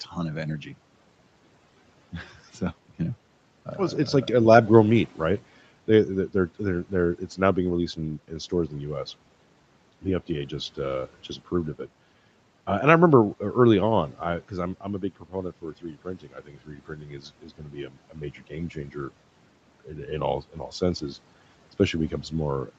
ton of energy. so you know, uh, well, it's, it's, like a lab grown meat, right? They they're they're they're it's now being released in, in stores in the U.S. The FDA just uh, just approved of it. Uh, and I remember early on, I because I'm I'm a big proponent for 3D printing. I think 3D printing is is going to be a, a, major game changer in, in all in all senses, especially becomes more